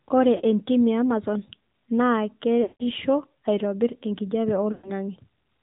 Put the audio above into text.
ore entim eamazon na keretisho aitobir enkijape oloingangi